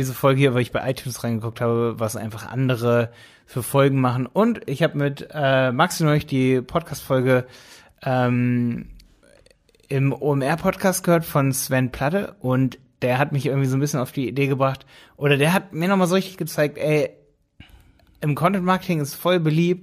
diese Folge hier, weil ich bei iTunes reingeguckt habe, was einfach andere für Folgen machen. Und ich habe mit äh, Max und euch die Podcast-Folge ähm, im OMR-Podcast gehört von Sven Platte und der hat mich irgendwie so ein bisschen auf die Idee gebracht. Oder der hat mir nochmal so richtig gezeigt, ey, im Content-Marketing ist voll beliebt